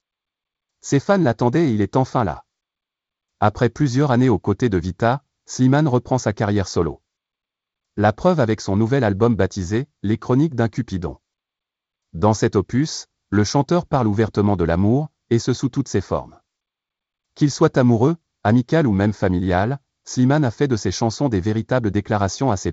Ses fans l'attendaient et il est enfin là. Après plusieurs années aux côtés de Vita, Slimane reprend sa carrière solo. La preuve avec son nouvel album baptisé Les Chroniques d'un Cupidon. Dans cet opus, le chanteur parle ouvertement de l'amour, et ce sous toutes ses formes. Qu'il soit amoureux, amical ou même familial, Slimane a fait de ses chansons des véritables déclarations à ses